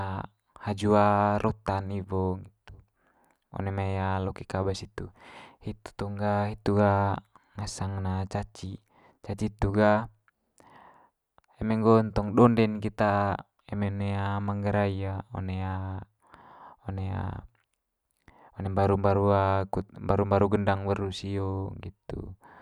haju rotan iwo nggitu, one mai loke kaba situ. Hitu tong ga hitu ngasang ne caci, caci hitu ga eme nggo'n tong donde'n keta eme one manggarai one one one mbaru mbaru kut mbaru mbaru gendang weru sio, nggitu.